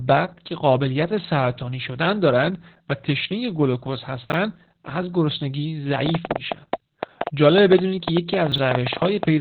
بد که قابلیت سرطانی شدن دارند و تشنه گلوکوز هستند از گرسنگی ضعیف میشن جالبه بدونید که یکی از روش های پیدا